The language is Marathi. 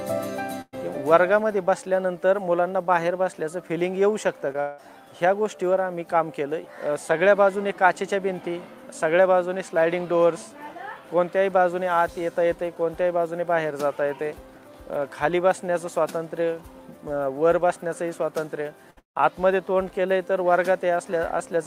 वर्गामध्ये बसल्यानंतर मुलांना बाहेर बसल्याचं फिलिंग येऊ शकतं का ह्या गोष्टीवर आम्ही काम केलं सगळ्या बाजूने काचेच्या भिंती सगळ्या बाजूने स्लायडिंग डोअर्स कोणत्याही बाजूने आत येता येते कोणत्याही बाजूने बाहेर जाता येते खाली बसण्याचं स्वातंत्र्य वर बसण्याचंही स्वातंत्र्य आतमध्ये तोंड केलंय तर वर्गात असल्या असल्याचं